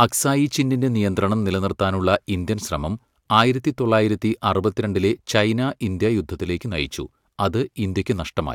അക്സായി ചിന്നിന്റെ നിയന്ത്രണം നിലനിർത്താനുള്ള ഇന്ത്യൻ ശ്രമം ആയിരത്തി തൊള്ളായിരത്തി അറുപത്തിരണ്ടിലെ ചൈന, ഇന്ത്യ യുദ്ധത്തിലേക്ക് നയിച്ചു, അത് ഇന്ത്യയ്ക്ക് നഷ്ടമായി.